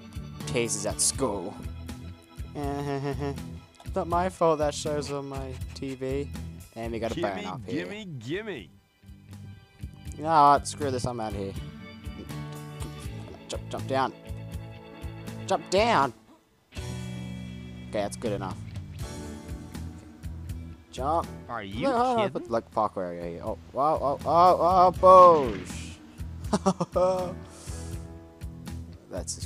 teasers at school. It's not my fault that shows on my TV. And we got a gimme, burn up here. Gimme, gimme. give Nah, no, screw this, I'm out of here. Jump, jump down. Jump down! Okay, that's good enough. Jump. Are you no, kidding? Put like parkour area here. Oh, wow, oh, oh, oh, oh, boosh. that's just